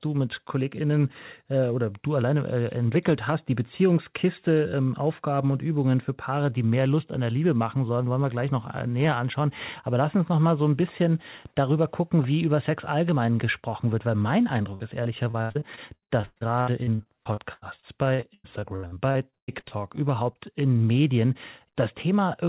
du mit KollegInnen äh, oder du alleine äh, entwickelt hast, die Beziehungskiste, ähm, Aufgaben und Übungen für Paare, die mehr Lust an der Liebe machen sollen, wollen wir gleich noch äh, näher anschauen. Aber lass uns noch mal so ein bisschen darüber gucken, wie über Sex allgemein gesprochen wird, weil mein Eindruck ist ehrlicherweise, dass gerade in Podcasts, bei Instagram, bei TikTok, überhaupt in Medien, das Thema